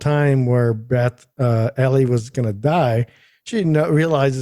time where Beth uh, Ellie was gonna die, she no, realizes